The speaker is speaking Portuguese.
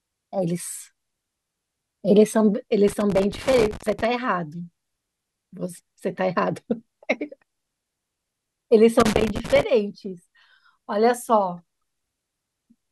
É, Eles, eles são, eles são bem diferentes. Você tá errado. Você, você tá errado. Eles são bem diferentes. Olha só.